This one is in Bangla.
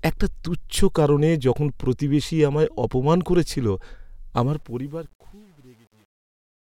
একটা তুচ্ছ কারণে যখন প্রতিবেশী আমায় অপমান করেছিল আমার পরিবার খুব রেগে গিয়েছিল!